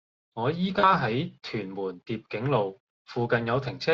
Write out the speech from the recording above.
我依家喺屯門蝶景路，附近有停車